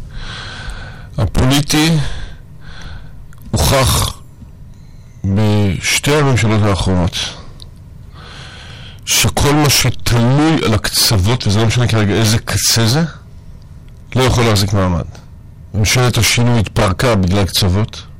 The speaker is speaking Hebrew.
הפוליטי הוכח בשתי הממשלות האחרונות, שכל מה שתלוי על הקצוות, וזה לא משנה כרגע איזה קצה זה, לא יכול להחזיק מעמד. ממשלת השינוי התפרקה בגלל קצוות,